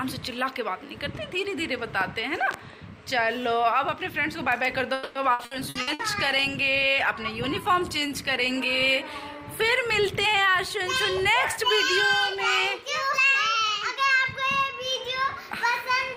से चिल्ला के बात नहीं करते धीरे धीरे बताते हैं ना चलो अब अपने फ्रेंड्स को बाय बाय कर दो वाशरूम से लंच करेंगे अपने यूनिफॉर्म चेंज करेंगे फिर मिलते हैं आशुंशु नेक्स्ट वीडियो में